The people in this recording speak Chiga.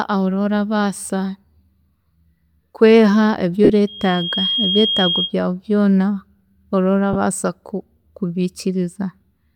aho oraba orabaasa kweeha ebi oreetaaga, ebyetaago byawe byoona oraba orabaasa kweha ebyoretaaga ebyatago byawe byoona orebaasa kubihikiiriza,